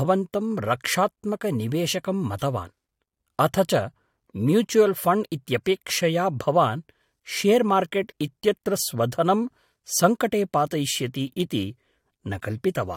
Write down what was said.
भवन्तं रक्षात्मकनिवेशकम् मतवान्, अथ च म्यूचुयल् ऴण्ड् इत्यपेक्षया भवान् शेर् मार्केट् इत्यत्र स्वधनं सङ्कटे पातयिष्यति इति न कल्पितवान्।